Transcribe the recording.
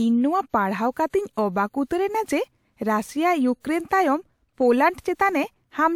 ᱤᱧ ᱱᱚᱶᱟ ᱯᱟᱲᱦᱟᱣ ᱠᱟᱛᱮᱧ ᱚᱵᱟᱠ ᱩᱛᱟᱹᱨᱮᱱᱟ ᱡᱮ ᱨᱟᱥᱤᱭᱟ ᱤᱭᱩᱠᱨᱮᱱ ᱛᱟᱭᱚᱢ ᱯᱳᱞᱮᱹᱱᱰ ᱪᱮᱛᱟᱱᱮ ᱦᱟᱢᱞᱟ